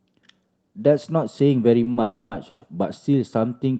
that's not saying very much but still something